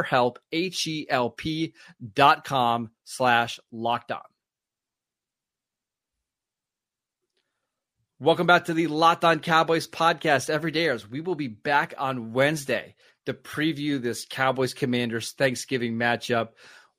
betterhelp, H-E-L-P dot com slash locked on. Welcome back to the Locked On Cowboys podcast. Every day, as we will be back on Wednesday to preview this Cowboys Commanders Thanksgiving matchup.